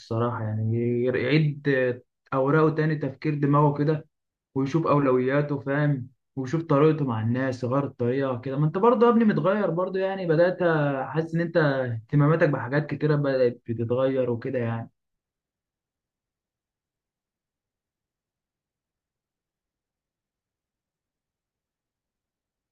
الصراحه يعني يعيد اوراقه تاني تفكير دماغه كده ويشوف اولوياته فاهم ويشوف طريقته مع الناس يغير الطريقه كده ما انت برضه يا ابني متغير برضه يعني بدات احس ان انت اهتماماتك بحاجات كتيره بدات بتتغير وكده يعني